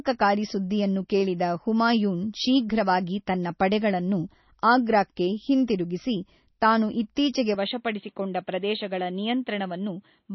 ಆತಂಕಕಾರಿ ಸುದ್ದಿಯನ್ನು ಕೇಳಿದ ಹುಮಾಯೂನ್ ಶೀಘ್ರವಾಗಿ ತನ್ನ ಪಡೆಗಳನ್ನು ಆಗ್ರಾಕ್ಕೆ ಹಿಂತಿರುಗಿಸಿ, ತಾನು ಇತ್ತೀಚೆಗೆ ವಶಪಡಿಸಿಕೊಂಡ ಪ್ರದೇಶಗಳ ನಿಯಂತ್ರಣವನ್ನು